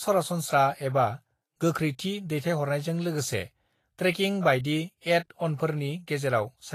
सरासनस्रा एबा गोख्रैथि दैथायहरनायजों लोगोसे ट्रेकिं बायदि एड-अनफोरनि गेजेराव